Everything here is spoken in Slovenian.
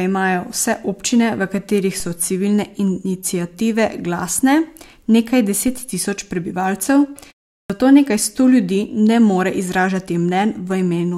imajo vse občine, v katerih so civilne iniciative glasne, nekaj deset tisoč prebivalcev, zato nekaj sto ljudi ne more izražati mnenj v imenu